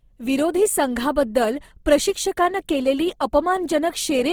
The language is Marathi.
विरोधी संघाबद्दल प्रशिक्षकानं केलेली अपमानजनक